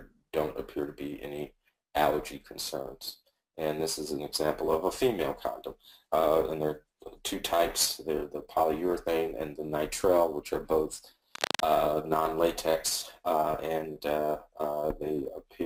don't appear to be any allergy concerns. And this is an example of a female condom. Uh, and there are two types. they're the polyurethane and the nitrile, which are both uh, non-latex, uh, and uh, uh, they